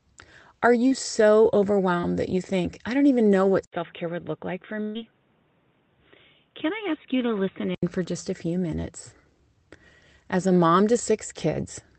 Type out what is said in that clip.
Are you so overwhelmed that you think, I don't even know what self care would look like for me? Can I ask you to listen in for just a few minutes? As a mom to six kids